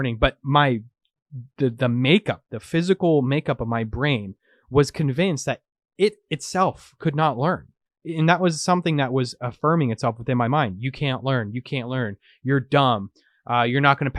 learning, but my the the makeup, the physical makeup of my brain was convinced that it itself could not learn. And that was something that was affirming itself within my mind. You can't learn. You can't learn. You're dumb. Uh, you're not going to